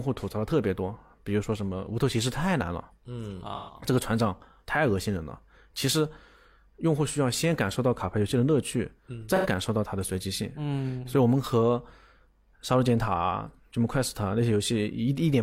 户吐槽的特别多。比如说什么无头骑士太难了，嗯啊，这个船长太恶心人了。其实用户需要先感受到卡牌游戏的乐趣，再感受到它的随机性。嗯，所以我们和杀戮尖塔、巨魔 quest 那些游戏一一点